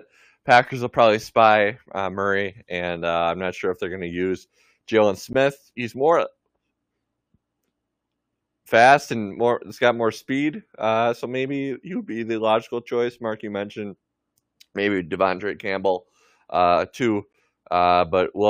Packers will probably spy uh, Murray, and uh, I'm not sure if they're going to use Jaylon Smith. He's more fast and more. It's got more speed, uh, so maybe you would be the logical choice. Mark, you mentioned maybe De'Vondre Campbell uh, too, uh, but we'll